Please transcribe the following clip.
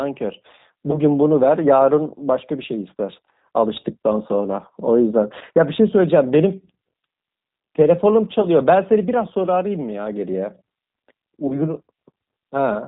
nankör. Bugün bunu ver, yarın başka bir şey ister. Alıştıktan sonra. O yüzden. Ya bir şey söyleyeceğim. Benim telefonum çalıyor. Ben seni biraz sonra arayayım mı ya geriye? Uygun. Ha,